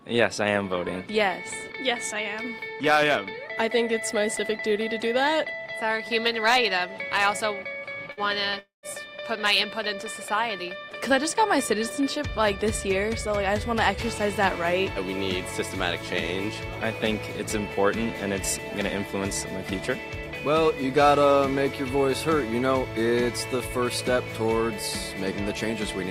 Yes, I am voting. Yes. Yes, I am. Yeah, I am. I think it's my civic duty to do that. It's our human right. Um, I also want to just put my input into society. Because I just got my citizenship like this year, so like I just want to exercise that right. We need systematic change. I think it's important and it's going to influence my future. Well, you gotta make your voice heard. You know, it's the first step towards making the changes we